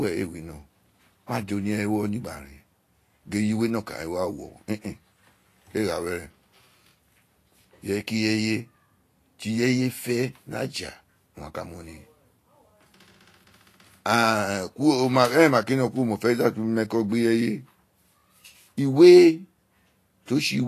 we ee wino ma da oniye ewo̦ nii gba ren ee isi afoju ireye ki ireye ti o tsi afo̦ju nu meren ee wino̦ ma di oniye ewo̦ ni gba re gin eyiwe no̦ kan owun re wa wo do gha were ireye ki ireye ti ireye fe ni aja owun a ka mu ni eren ma ku no̦ kuro mofe da tun mi eke gbi ireye iwe ti o tsi